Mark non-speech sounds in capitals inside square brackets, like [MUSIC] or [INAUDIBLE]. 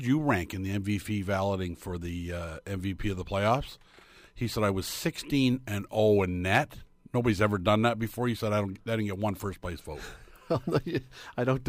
you rank in the MVP validating for the uh, MVP of the playoffs? He said, I was 16 and 0 in net. Nobody's ever done that before. He said, I, don't, I didn't get one first place vote. [LAUGHS] I don't